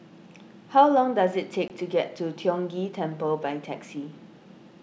how long does it take to get to Tiong Ghee Temple by taxi